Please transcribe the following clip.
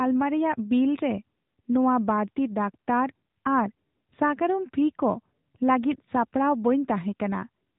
ᱛᱟᱞᱢᱟ ᱨᱮᱭᱟᱜ ᱵᱤᱞ ᱨᱮ ᱱᱚᱶᱟ ᱵᱟᱹᱲᱛᱤ ᱰᱟᱠᱚᱛᱟᱨ ᱟᱨ ᱥᱟᱜᱟᱲᱚᱢ ᱯᱷᱤ ᱠᱚ ᱞᱟᱹᱜᱤᱫ ᱥᱟᱯᱲᱟᱣ ᱵᱟᱹᱧ ᱛᱟᱦᱮᱸ ᱠᱟᱱᱟ,